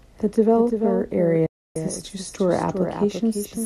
The developer area exists to store application-specific